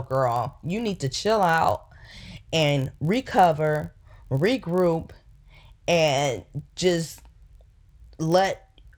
girl. You need to chill out and recover, regroup, and just let